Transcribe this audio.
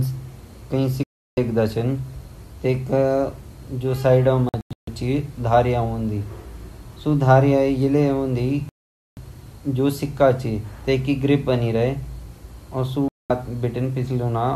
बे धारी ता वोनी छे पेहली अब ता कम -कम वेनि ता वो ये वेल रनि जब हम